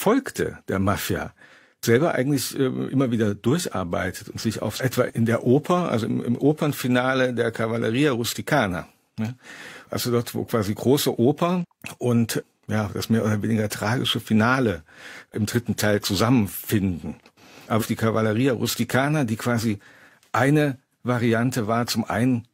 erfolgte, der Mafia, selber eigentlich äh, immer wieder durcharbeitet und sich auf etwa in der Oper, also im, im Opernfinale der Cavalleria Rusticana. Ne? Also dort, wo quasi große Oper und ja, das mehr oder weniger tragische Finale im dritten Teil zusammenfinden. Aber die Cavalleria Rusticana, die quasi eine Variante war, zum einen